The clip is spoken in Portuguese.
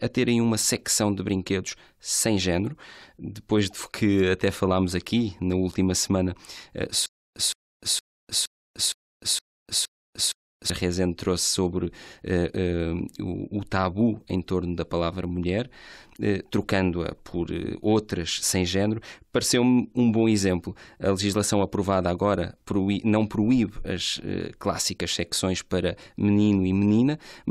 a terem uma secção de brinquedos sem género, depois de que até falámos aqui na última semana eh, sobre Rezende trouxe sobre uh, uh, o, o tal tabu em torno da palavra mulher, eh, trocando-a por eh, outras sem género, pareceu-me um bom exemplo. A legislação aprovada agora proí não proíbe as eh, clássicas secções para menino e menina,